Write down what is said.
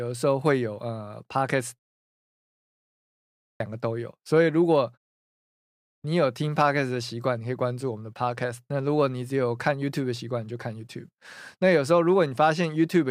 的时候会有呃 podcast 那两个都有。所以如果你有听 podcast 的习惯，你可以关注我们的 podcast。那如果你只有看 YouTube 的习惯，你就看 YouTube。那有时候如果你发现 YouTube